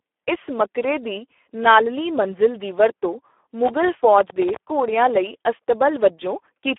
ਇਸ ਮਕਰੇ ਦੀ ਨਾਲਲੀ ਮੰਜ਼ਿਲ ਦੀ ਵਰਤੋਂ ਮੁਗ਼ਲ ਫ਼ੌਜ ਦੇ ਘੋੜਿਆਂ ਲਈ ਅਸਤਬਲ ਵਜੋਂ ਕੀਤੀ